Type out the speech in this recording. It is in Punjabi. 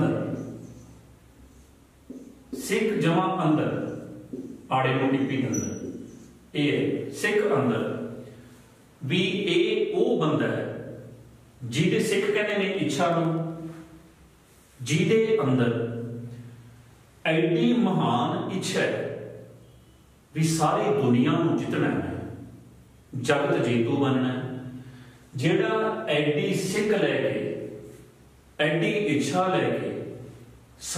ਸਿੱਖ ਜਮਾ ਅੰਦਰ ਆੜੇ ਨੂੰ ਟਿੱਪੀ ਦਿੰਦਾ ਇਹ ਸਿੱਖ ਅੰਦਰ ਵੀ ਇਹ ਉਹ ਬੰਦਾ ਹੈ ਜਿਹਦੇ ਸਿੱਖ ਕਹਿੰਦੇ ਨੇ ਇੱਛਾ ਨੂੰ ਜਿਹਦੇ ਅੰਦਰ ਐਡੀ ਮਹਾਨ ਇੱਛਾ ਹੈ ਵੀ ਸਾਰੀ ਦੁਨੀਆ ਨੂੰ ਜਿੱਤਣਾ ਹੈ ਜਗਤ ਜੇਤੂ ਬਣਨਾ ਹੈ ਜਿਹੜਾ ਐਡੀ ਸਿੱਖ ਲੈ ਕੇ ਐਡੀ ਇੱਛਾ ਲੈ ਕੇ